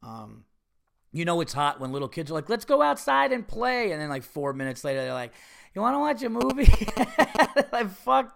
um, you know it's hot when little kids are like, "Let's go outside and play," and then like four minutes later they're like, "You want to watch a movie?" like, fuck